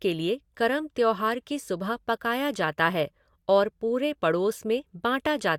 के लिए करम त्यौहार की सुबह पकाया जाता है और पूरे पड़ोस में बाँटा